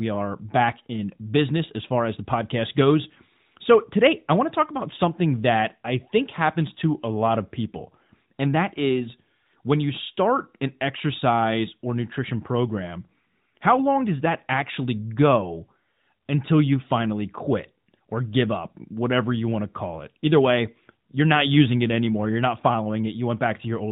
we are back in business as far as the podcast goes. So, today I want to talk about something that I think happens to a lot of people, and that is when you start an exercise or nutrition program, how long does that actually go until you finally quit or give up, whatever you want to call it? Either way, you're not using it anymore, you're not following it, you went back to your old